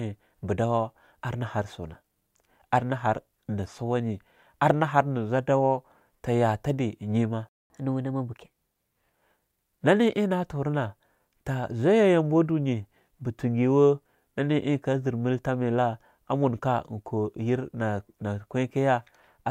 ba dawo ar na ha so na ar na har ein suwah nye, ar na har na zwa dawo ta yatare nyemah na wunah ma buke. Na ne eing na turina tha zwaya yambawa dunye bah tungewa na eing ka zir melthamelah a monka ein kou-kiyir nakwei, na